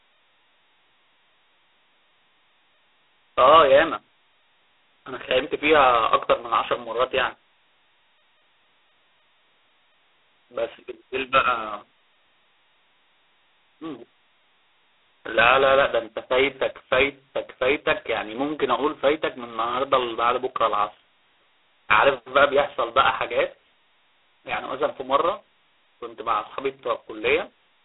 اه ياما انا خيمت فيها اكتر من عشر مرات يعني بس بالليل بقى لا لا لا ده انت فايتك فايتك فايتك يعني ممكن اقول فايتك من النهارده لبعد بكره العصر عارف بقى بيحصل بقى حاجات يعني مثلا في مره كنت مع اصحابي بتوع الكليه